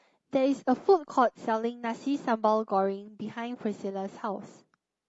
there is a food courts selling Nasi Sambal Goreng behind Pricilla's house